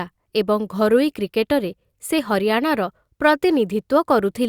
ଏବଂ ଘରୋଇ କ୍ରିକେଟରେ ସେ ହରିୟାଣାର ପ୍ରତିନିଧିତ୍ୱ କରୁଥିଲେ